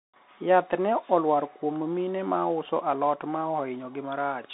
yath ne olwar kuom mine ma uso alot ma ahinyo gi marach